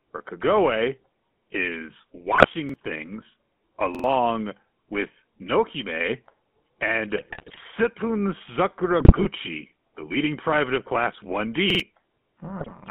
where Kagoe is watching things along with Nohime and Sipun Sakuraguchi, the leading private of Class 1D. Hmm.